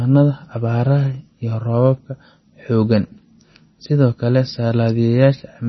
abaaraha, iyo roobabka xooggan. Sidoo kale, saadaaliyeyaasha